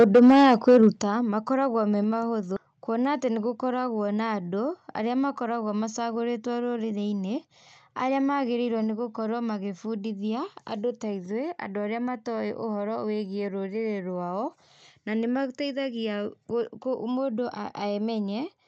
Maũndũ maya kwĩruta makoragwo me mahũthũ kuona atĩ nĩ gũkoragwo na andũ arĩa makoragwo macagũrĩtwo rũrĩrĩinĩ aria magĩrĩirwo nĩ gũkorwo makĩbundithia andũ ta ithuĩ andũ arĩa matoe ũhoro wĩgĩe rũrĩrĩ rwao na nĩ mateithagia mũndũ emenye